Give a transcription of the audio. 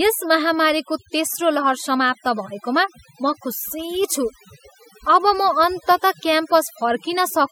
यस महामारीको तेस्रो लहर समाप्त भएकोमा म खुसी छु। अब म अन्ततः क्याम्पस फर्किन सक्छु।